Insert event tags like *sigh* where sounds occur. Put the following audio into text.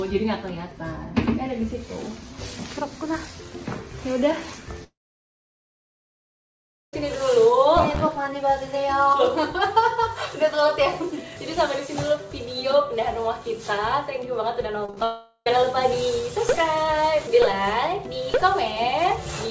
jadi nggak kelihatan. Tapi ada di situ. Kerap lah. Ya udah, sini dulu. Ini ya, tuh mandi banget ya. *laughs* Udah telat ya. Jadi sampai di sini dulu video pindahan rumah kita. Thank you banget udah nonton. Jangan lupa di subscribe, di like, di komen,